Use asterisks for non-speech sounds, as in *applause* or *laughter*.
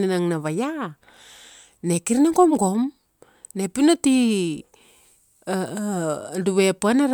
kinanang na vaia, na kir na gomgom. Na piu na ti, *hesitation* aduve pa na